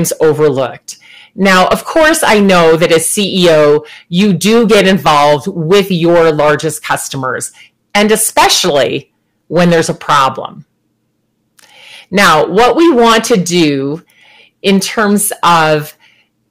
overlooked. Now, of course, I know that as CEO, you do get involved with your largest customers, and especially when there's a problem. Now, what we want to do in terms of